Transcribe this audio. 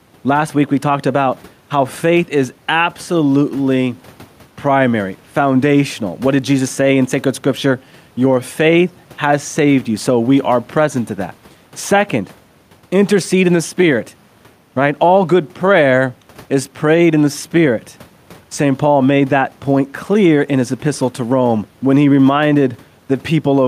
Last week we talked about how faith is absolutely primary, foundational. What did Jesus say in sacred scripture? Your faith has saved you. So we are present to that. Second, intercede in the spirit, right? All good prayer is prayed in the spirit. St. Paul made that point clear in his epistle to Rome when he reminded the people